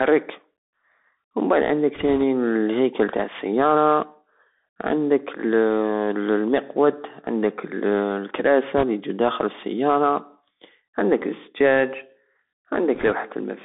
ومبعد عندك تاني الهيكل تع السيارة عندك ال- المقود عندك الكراسة الي يجو داخل السيارة عندك الزجاج عندك لوحت